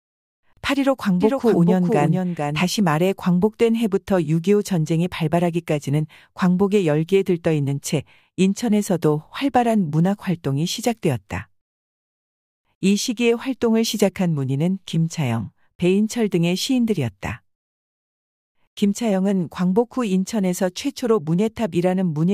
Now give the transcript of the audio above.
8.15 광복 후 5년간 다시 말해 광복된 해부터 6.25 전쟁이 발발하기까지는 광복의 열기에 들떠 있는 채 인천에서도 활발한 문학 활동이 시작되었다. 이 시기에 활동을 시작한 문희는 김차영, 배인철 등의 시인들이었다. 김차영은 광복 후 인천에서 최초로 문예탑이라는 문예지